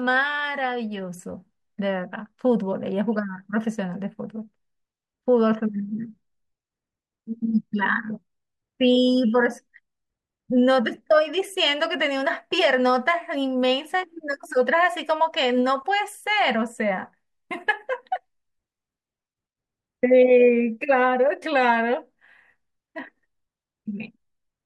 maravilloso, de verdad. Fútbol, ella es jugadora profesional de fútbol pudo femenino. Mm, Claro. Sí, por eso. No te estoy diciendo que tenía unas piernotas inmensas y nosotras así como que no puede ser, o sea. Sí, claro, claro. Dime,